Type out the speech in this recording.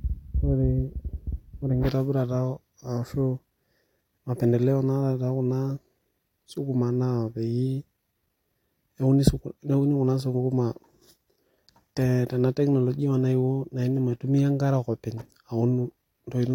Ore enkitobirata ashu mapendeleo naata tookuna sukuma naa pee, euni neuni kuna sukuma tena teknolijia naewo naidim aitumia enkare ake openy aun intokin